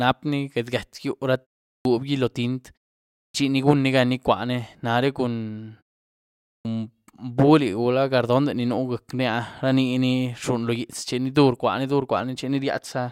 nap´ní gaty-gaty yuu ra bduúdygí lo tin´t té chiní gunní gan icwaní. Nareh cun-cun bulí gula gardonde ní nú gyiec´ni áh raniní rxuny lo gyít´z chiní dur rcwaní-dur rcwaní chiní ryíatz´zá